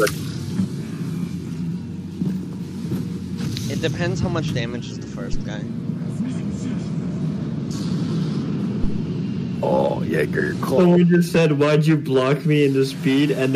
It depends how much damage is the first guy. Oh, yeah, you're close. Someone just said, why'd you block me into speed? And